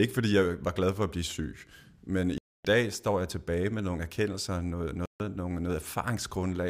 ikke fordi, jeg var glad for at blive syg, men i dag står jeg tilbage med nogle erkendelser, noget, noget, noget, noget erfaringsgrundlag,